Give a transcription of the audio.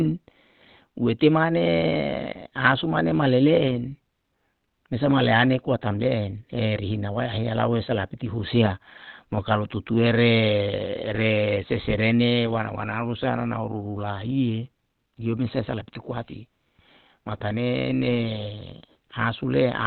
uete mane asu mane male le'en, mesa male ane kua tam le'en erihinia wae ahia lau wesa laha piti husea mo kalu tutuere seserene wana wanao rusa nanao ruru lahie lio mesa sae lapitu kuati, matane ne asu le